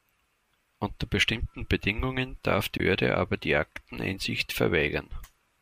Unter bestimmten Bedingungen darf die Behörde aber die Akteneinsicht verweigern.